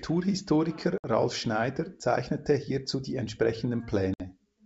Architekturhistoriker Ralf Schneider zeichnete hierzu die entsprechenden Pläne.